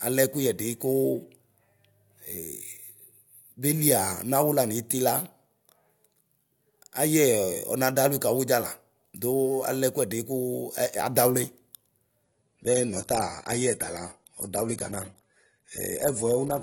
alɛ ɛkuyedi kuu adaωli. Mɛ nɔtaa ayɛ tala ɔdaωli kana. ɛvʋɛ una